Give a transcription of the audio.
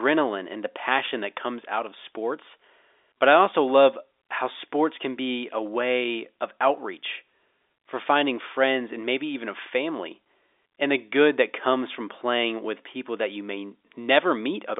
adrenaline, and the passion that comes out of sports, but I also love how sports can be a way of outreach for finding friends and maybe even a family, and the good that comes from playing with people that you may never meet